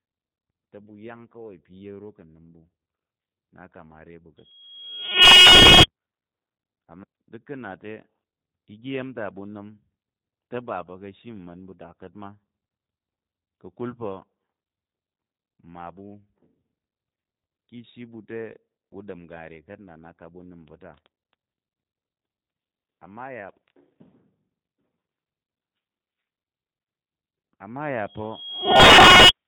te ɓu yáng kawai pa̱ iya̱m iro ka̱ nnəm na kang mma re ɓu ka̱t, duk ká̱ nnà te oga iya̱m va̱ ta ɓu nəm, te bà pa̱ ka̱ ashe mma̱n ta ka̱t mma ka̱kul pa̱ mmaɓu ka̱ ishi ɓu te u ɗom ngga nre ka̱t nna nak kang ɓu nəm nva̱ ta amma a yà pa̱